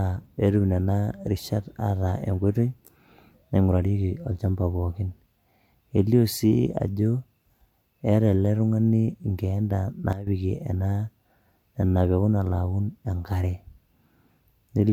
petum nena rishat ataa enkoitoi naing'urarieki olchamba pookin elio sii ajo eeta ele tung'ani inkeenta napikie ena enapeku nalo aun enkare nelio